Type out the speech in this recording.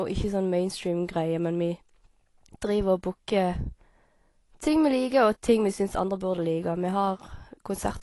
Og ikke sånn mainstream-greier, men vi driver og booker ting vi liker og ting vi syns andre burde like, og vi har konserter